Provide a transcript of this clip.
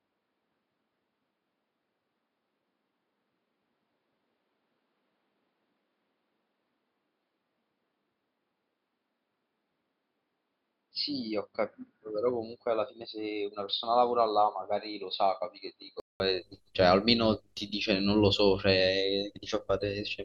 Sì, ho capito, però comunque alla fine se una persona lavora là magari lo sa, capi che dico, e- cioè almeno ti dice non lo so, cioè ti fa fare c'è